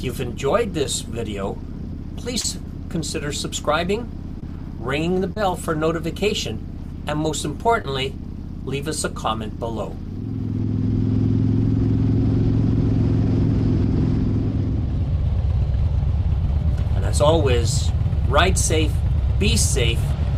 you've enjoyed this video, please consider subscribing, ringing the bell for notification, and most importantly, leave us a comment below. And as always, ride safe, be safe,